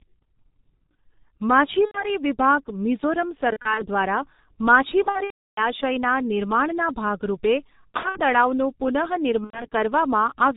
માછીમારી વિભાગ, મિઝોરમ સરકાર દ્વારા માછીમારી જળાશયના નિર્માણના ભાગ રૂપે આ તળાવનું પુનઃનિર્માણ કરવામાં